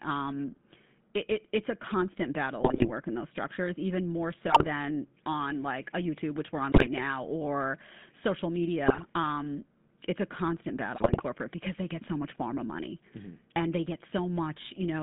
Um, it, it, it's a constant battle when you work in those structures, even more so than on like a YouTube, which we're on right now, or social media. Um, it's a constant battle in corporate because they get so much pharma money, mm-hmm. and they get so much, you know,